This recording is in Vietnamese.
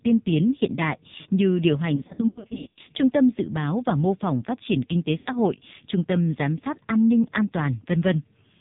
tiên tiến hiện đại như điều hành giao thông đô thị, trung tâm dự báo và mô phỏng phát triển kinh tế xã hội, trung tâm giám sát an ninh an toàn, vân vân.